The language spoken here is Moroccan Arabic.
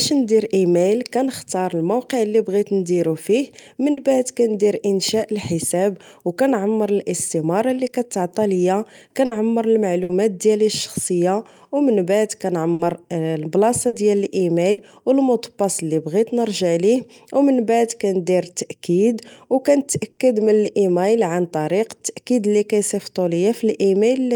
ندير ايميل كنختار الموقع اللي بغيت نديرو فيه من بعد كندير انشاء الحساب و كنعمر الاستمارة اللي كتعطى ليا كنعمر المعلومات الشخصية و من بعد كنعمر البلاصة ديال الايميل و المود باس الا بغيت نرجع ليه و من بعد كندير تأكيد و كنتأكد من الايميل عن طريق التأكيد ليكيصيفتوه ليا في الايميل اللي